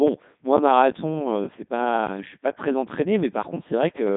bon, moi marathon, euh, c'est pas, je suis pas très entraîné, mais par contre c'est vrai que